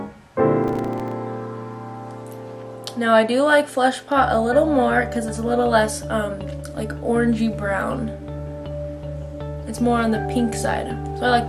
Now I do like Pot a little more because it's a little less um, like orangey brown. It's more on the pink side, so I like